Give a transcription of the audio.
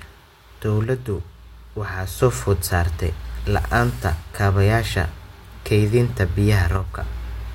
Dawladdu waxa soo food saartay la�aanta kaabayaasha kaydinta biyaha roobka.